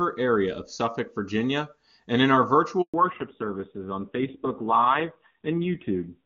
area of Suffolk, Virginia, and in our virtual worship services on Facebook Live and YouTube.